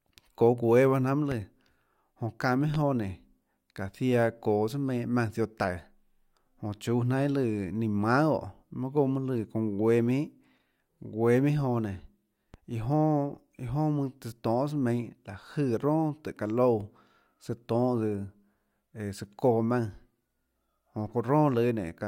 çóâ guéâ jnanhà mønâ lùã jonã çanã minhà jonã nénå çáå ziaã çoå tsùà meinhâ maùnã ziohå taùå jonã chúâ jnanhà iâ lùã ninã mánhà goè iâ goà mønâ lùã çounã guéâ minhà guéâ minhà jonã nénå iâ jonà mønâ tsøã toønhâ tsùà meinhâ jøè ronà tùhå çaã loúã tsøã toønhâ tsøã ee tsøã çóãs maùnã jonã çounã ronà lùâ nenã